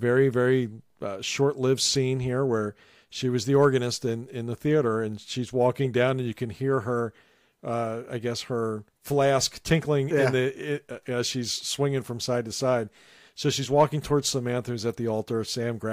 very, very uh, short lived scene here where she was the organist in, in the theater and she's walking down and you can hear her, uh, I guess, her flask tinkling yeah. in the, it, uh, as she's swinging from side to side. So she's walking towards Samantha, who's at the altar. Sam